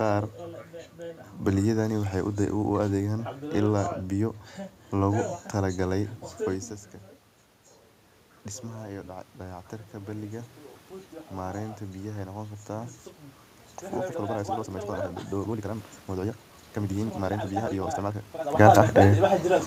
la